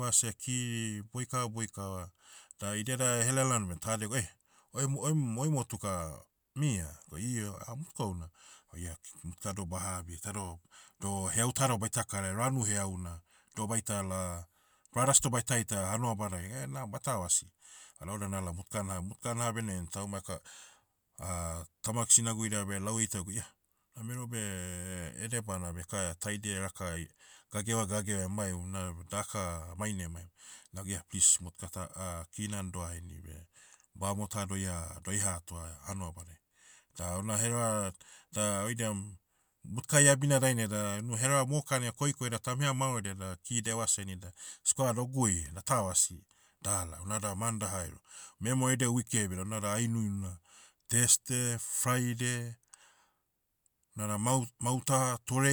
Hevasea kiri, boikaboikava. Da idia da, ehelai laonai be ta dego oeh, oem- oem- oem motuka, mia. Go io, ah motuka houna. Oia, k- motuka doh baha abi itado, doh heau tado baita karaia ranu heauna. Doh baitala, brothers dobaita ita hanuabadai, nam baita vasi. Alauda nala motuka nahab motuka nahabia nen tauma eka, tamag sinaguida beh lau eitagu ia, na mero beh, edebana beka taidia eraka i- gagevagageva emaim na, daka, maina emaim. Naga iah pis, motuka ta- kinan doh aheni beh, bamo ta doaia, doaiha atoa, hanua badai. Da ouna hereva, da oidiam, motuka iabina dainai da, unu hereva mokan ea koikoi da tame hamaorodia da ki devas heni da, squad ogui, data vasi. Dala, unada mandahaero. Memero edia wikiai beda unada ah inuinua. Thursday, friday, nada mau- mauta, tore